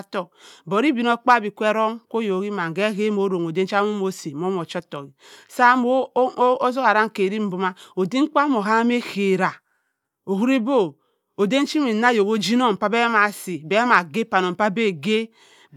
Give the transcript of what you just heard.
but ibinokpaabyi kwa rong ko yonni man ke arronni aden cha mosi mommo ochaott-oku-a sa mo arrang-kari wa odim kwaam okarra owuri do odan chi mme ayok oguinnong be masi be ma aga-wannong kwa be aga